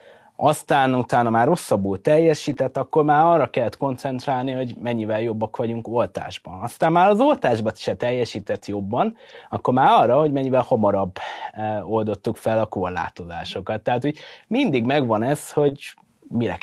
aztán utána már rosszabbul teljesített, akkor már arra kellett koncentrálni, hogy mennyivel jobbak vagyunk oltásban. Aztán már az oltásban se teljesített jobban, akkor már arra, hogy mennyivel hamarabb e, oldottuk fel a korlátozásokat. Tehát, hogy mindig megvan ez, hogy mire